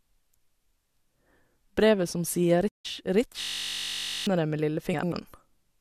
Brevet som sier ritsj, ritsj åpner det med lillefingeren?